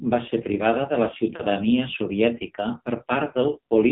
va ser privada de la ciutadania soviètica per part del